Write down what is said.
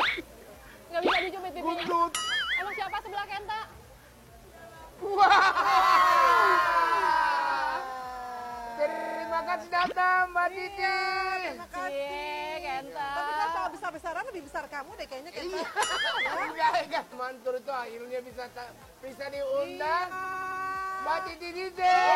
Gak bisa dicubit pipinya. Guntut. Emang siapa sebelah Kenta? Wah. Terima kasih datang Mbak iya, Titi. terima kasih. Iya, kenta. Tapi kalau soal besar-besaran lebih besar kamu deh kayaknya Kenta. Iya. Enggak, iya, kan? enggak. Mantul itu akhirnya bisa bisa diundang. Iya. Mbak Titi Titi.